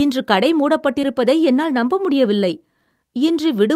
இன்று கடை மூடப்பட்டிருப்பதை என்னால் நம்ப முடியவில்லை! இன்று